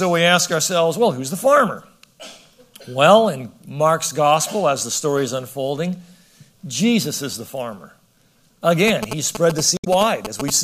so we ask ourselves, well, who's the farmer? Well, in Mark's gospel, as the story is unfolding, Jesus is the farmer. Again, he spread the seed wide, as we've